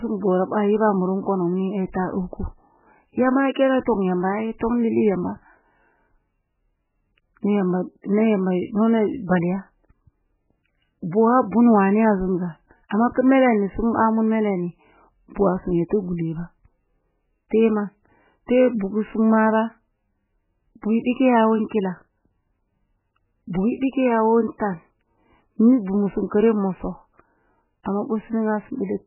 bora boh a yeba a mun nkonong mini aye taban kun, yama nya kenne tong yamba, nay amba nono bolyah boh a bun wane a zumza amma mele ni sum bamun mele ni bowassum yebeh ugu sum manang ba, bugi bike yaro nkila, bugi bike yawo ntan, mi bumisum kare mosigh amma boh sun inga sum tere